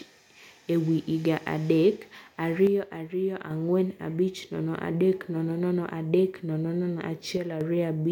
e wii iga adek. ariyo ariyo angwen abich nono adek nono nono adek nono nono achiel ariyo abich